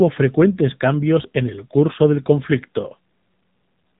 frecuentes cambios en el curso del conflicto.